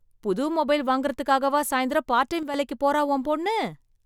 புது மொபைல் வாங்கறதுக்காகவா சாயந்திரம் பார்ட் டைம் வேலைக்கு போறா உன் பொண்ணு?